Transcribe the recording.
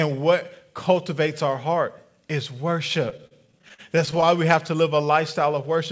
And what cultivates our heart is worship. That's why we have to live a lifestyle of worship